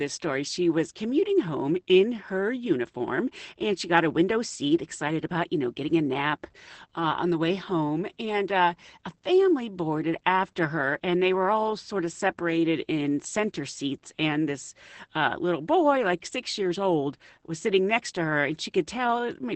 this story. She was commuting home in her uniform and she got a window seat, excited about, you know, getting a nap uh, on the way home. And uh, a family boarded after her and they were all sort of separated in center seats. And this uh, little boy, like six years old, was sitting next to her and she could tell,